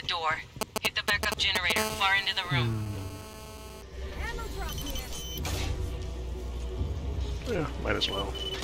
far into the room. Hmm. Yeah, might as well.